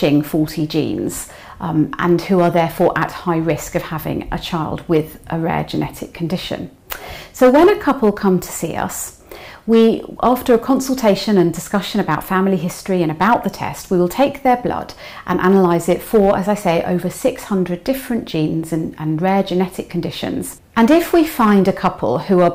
faulty genes. Um, and who are therefore at high risk of having a child with a rare genetic condition. So, when a couple come to see us, we, after a consultation and discussion about family history and about the test, we will take their blood and analyse it for, as I say, over 600 different genes and, and rare genetic conditions. And if we find a couple who are